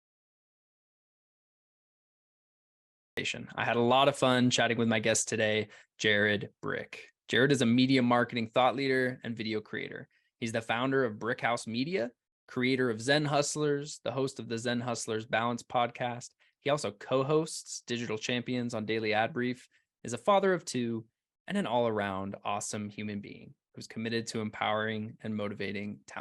conversation. I had a lot of fun chatting with my guest today, Jared Brick. Jared is a media marketing thought leader and video creator. He's the founder of Brickhouse Media, creator of Zen Hustlers, the host of the Zen Hustlers Balance podcast. He also co hosts Digital Champions on Daily Ad Brief, is a father of two, and an all around awesome human being who's committed to empowering and motivating